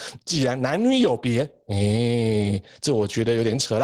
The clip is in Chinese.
既然男女有别，哎，这我觉得有点扯了